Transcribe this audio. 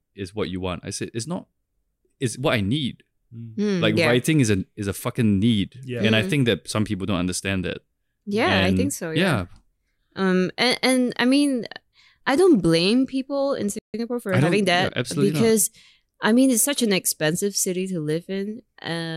is what you want? I said, it's not, it's what I need. Mm. mm. Like yeah. writing is a is a fucking need. Yeah. And mm I think that some people don't understand that. Yeah, and I think so. Yeah. yeah. Um and, and I mean I don't blame people in Singapore for having that yeah, because not. I mean it's such an expensive city to live in. Um